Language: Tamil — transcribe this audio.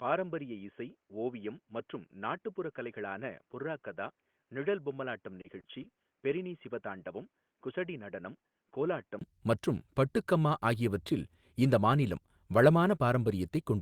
பாரம்பரிய இசை, ஓவியம் மற்றும் நாட்டுப்புறக் கலைகளான புர்ரா கதா, நிழல் பொம்மலாட்டம் நிகழ்ச்சி, பெரினி சிவதாண்டவம், குஸடி நடனம், கோலாட்டம் மற்றும் பட்டுகம்மா ஆகியவற்றில் இந்த மாநிலம் வளமான பாரம்பரியத்தைக்